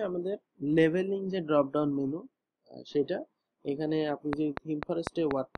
আমাদের লেভেলিং যে drop down menu সেটা এখানে আপনি যদি থিম ফরেস্টে ওয়ার্ডপ্রেস